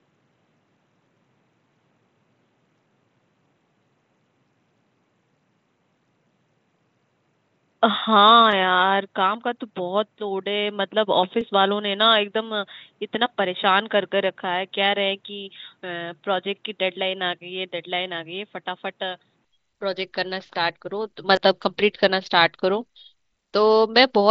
हाँ यार काम का तो बहुत लोड है मतलब ऑफिस वालों ने ना एकदम इतना परेशान कर कर रखा है कह रहे हैं कि प्रोजेक्ट की डेडलाइन आ गई है डेडलाइन आ गई है फटाफट प्रोजेक्ट करना स्टार्ट करो तो मतलब कंप्लीट करना स्टार्ट करो तो मैं बहुत